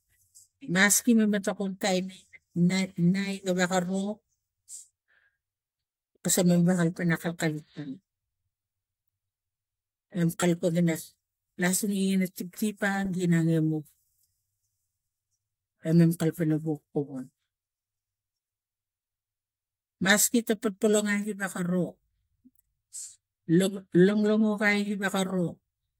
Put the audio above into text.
maski ma tokun kain in vitua ro nai gewek aro kasa mem kalapang ina akalkalit mem kalapang ina lasunge ina tiptippa ginan emu amam kakipang ina wok maksi ta polpoongai gewk aro logo longlongo gai gewek aro